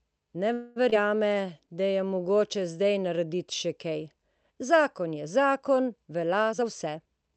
Ne verjame, da je mogoče zdaj narediti še kaj: "Zakon je zakon, velja za vse.